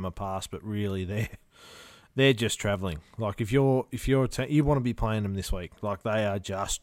a pass, but really, they're they're just travelling. Like if you're if you're t- you want to be playing them this week, like they are just